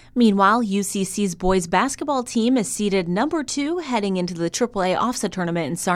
Meanwhile, UCC's boys basketball team is seeded number two heading into the AAA OFSAA tournament in